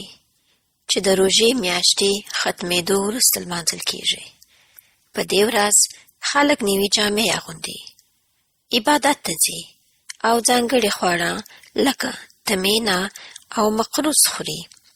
چې د روژې میاشتې ختمېدو وروسته لمانځل کېږي. په دې ورځ، خلک نوي جامې اغوندي، عبادت ته ځي، او ځانګړي خواړه لکه تمینا او مقروض خوري.